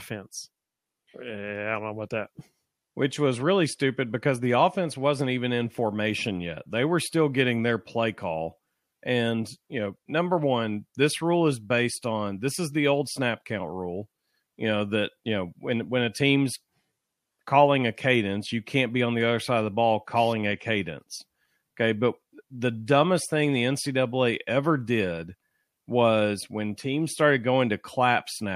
offense. Yeah, I don't know about that. Which was really stupid because the offense wasn't even in formation yet. They were still getting their play call. And, you know, number one, this rule is based on this is the old snap count rule, you know, that, you know, when when a team's calling a cadence, you can't be on the other side of the ball calling a cadence. Okay. But the dumbest thing the NCAA ever did was when teams started going to clap